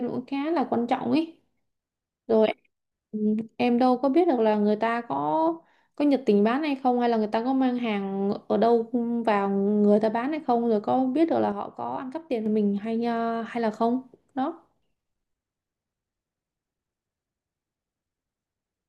cũng khá là quan trọng ý. rồi ừ, em đâu có biết được là người ta có có nhiệt tình bán hay không hay là người ta có mang hàng ở đâu vào người ta bán hay không rồi có biết được là họ có ăn cắp tiền của mình hay ờ, hay là không đó